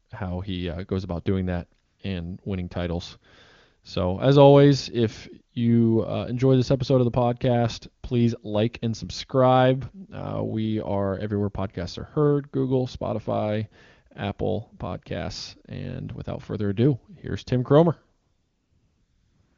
how he uh, goes about doing that and winning titles. So, as always, if you uh, enjoy this episode of the podcast, please like and subscribe. Uh, we are everywhere podcasts are heard Google, Spotify, Apple Podcasts. And without further ado, here's Tim Cromer.